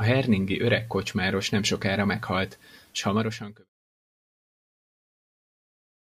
herningi öreg kocsmáros nemsokára meghalt, s hamarosan követte a felesége is.